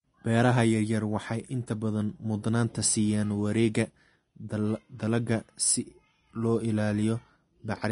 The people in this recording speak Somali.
Beeraha yaryar waxay inta badan mudnaanta siiyaan wareegga dalagga si loo ilaaliyo